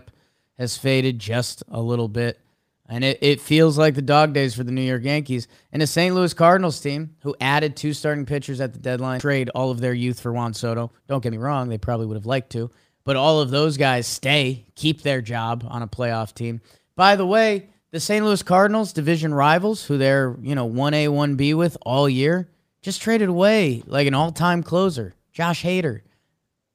has faded just a little bit, and it, it feels like the dog days for the New York Yankees and the St. Louis Cardinals team, who added two starting pitchers at the deadline trade all of their youth for Juan Soto. Don't get me wrong, they probably would have liked to, but all of those guys stay, keep their job on a playoff team. By the way, the St. Louis Cardinals, division rivals, who they're, you know, 1A, 1B with all year, just traded away like an all time closer, Josh Hader.